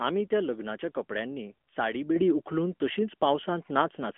आमी त्या लग्नाच्या कपड्यांनी, साडी बिडी उखलून तशींच पावसांत नाच नाच नाचल्यांत